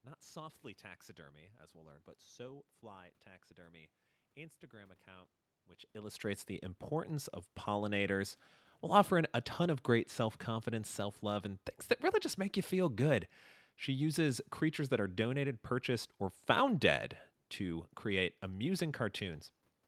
not softly taxidermy, as we'll learn, but SoFly taxidermy Instagram account, which illustrates the importance of pollinators while offering a ton of great self confidence, self love, and things that really just make you feel good. She uses creatures that are donated, purchased, or found dead to create amusing cartoons